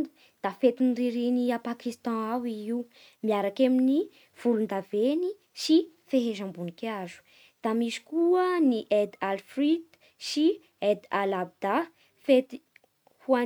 da fetin'ny ririny a Pakistan ao i io miaraky amin'ny volondaveny sy fehezam-boninkazo. Da misy koa ny Eid al fri sy Eid ul-Adha, fety ho